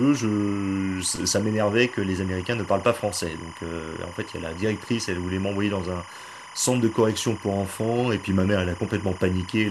veux, je, ça ça m'énervait que les Américains ne parlent pas français. Donc, euh, en fait, il y a la directrice, elle voulait m'envoyer dans un centre de correction pour enfants, et puis ma mère, elle a complètement paniqué, elle